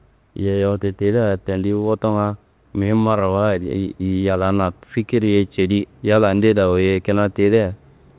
yeyi wote teleya tendi wuttunga muhim marawayid yeyi yallana fikirriye cedi, yalla ndeyediro awoyei. Kina teleya